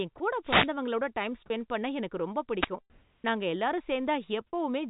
என்கூட பொறந்தவங்களோட time spent பண்ண எனக்கு ரொம்ப பிடிக்கும், நாங்க எல்லாரும் சேர்ந்தா எப்பவுமே